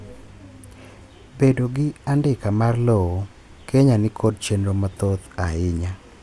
bedo gi andika mar lowo Kenya nikod chenro mathoth ainya